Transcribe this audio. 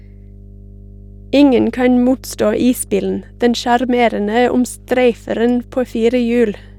Ingen kan motstå isbilen , den sjarmerende omstreiferen på fire hjul.